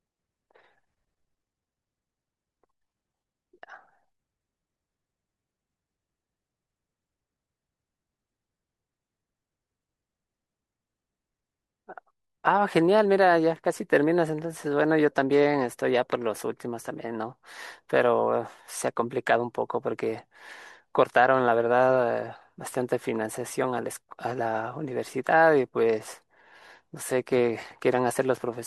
Ah, genial, mira, ya casi terminas. Entonces, bueno, yo también estoy ya por los últimos también, ¿no? Pero eh, se ha complicado un poco porque cortaron, la verdad, eh, bastante financiación a la, esc- a la universidad y pues no sé qué quieran hacer los profesores,